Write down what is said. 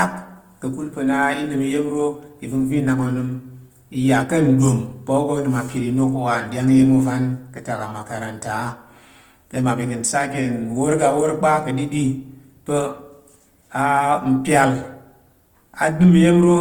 ɗak, kakul pa̱ n a’ t nəm iya̱n ro ivəngva̱ i nak onəm iya ka nɗpm pa̱ o’ ga o’ nəm apir inok wa nɗya’ng iya̱n ovan katak amakaranta a. Te mammi ka̱ saki nwor awor kpa’ kaɗiɗi pa̱ mpyal, a nəm iya̱n ro